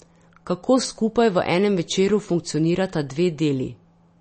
Kako skupaj v enem večeru funkcionirata dve deli?